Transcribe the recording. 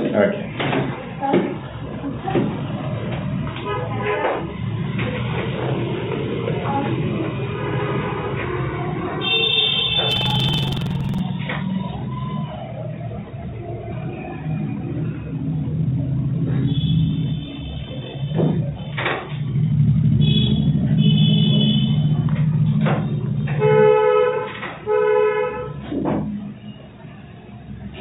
Okay.